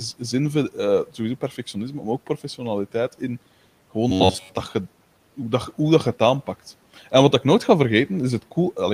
eh, sowieso perfectionisme, maar ook professionaliteit in gewoon alles wat dat hoe, dat, hoe dat je het aanpakt. En wat ik nooit ga vergeten, is het cool, allez,